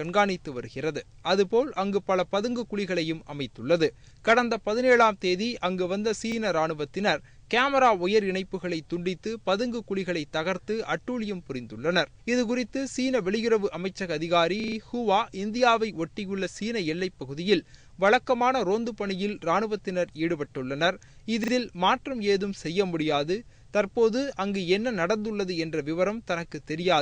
கண்காணித்து வருகிறது அதுபோல் அங்கு பல பதுங்கு குழிகளையும் அமைத்துள்ளது கடந்த பதினேழாம் தேதி அங்கு வந்த சீன ராணுவத்தினர் கேமரா ஒயர் இணைப்புகளை துண்டித்து பதுங்கு குழிகளை தகர்த்து அட்டூழியம் புரிந்துள்ளனர் இதுகுறித்து சீன வெளியுறவு அமைச்சக அதிகாரி ஹுவா இந்தியாவை ஒட்டியுள்ள சீன எல்லைப் பகுதியில் வழக்கமான ரோந்து பணியில் ராணுவத்தினர் ஈடுபட்டுள்ளனர் இதில் மாற்றம் ஏதும் செய்ய முடியாது தற்போது அங்கு என்ன நடந்துள்ளது என்ற விவரம் தனக்கு தெரியாது